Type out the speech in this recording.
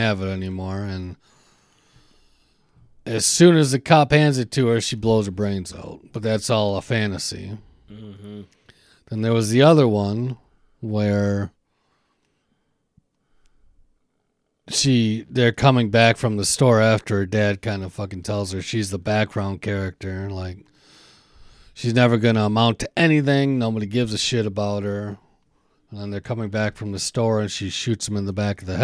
have it anymore." And as soon as the cop hands it to her, she blows her brains out. But that's all a fantasy. Mm-hmm. Then there was the other one where she they're coming back from the store after her dad kind of fucking tells her she's the background character like she's never going to amount to anything nobody gives a shit about her and then they're coming back from the store and she shoots him in the back of the